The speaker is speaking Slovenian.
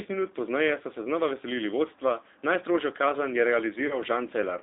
minut pozneje so se znova veselili vodstva, najstrožjo kazen je realiziral Žan Celar.